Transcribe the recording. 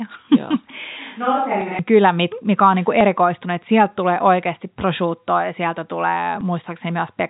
Joo. Norsia-niminen kylä, mikä on niinku erikoistunut, että sieltä tulee oikeasti prosciuttoa ja sieltä tulee muistaakseni myös